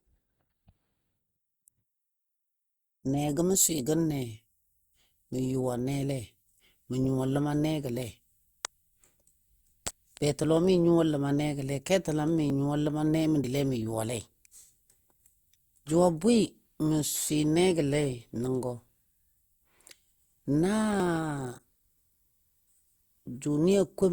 negɔ mə swɨ gəne mə yʊwa nele, mə nyuwa ləmanegɔle. Betɔlomi nyuwa ləmane ketəlam məndile mə yʊwale. Jʊ a bwɨ mə swɨ negɔlei nəngɔ na jʊnɨ a komi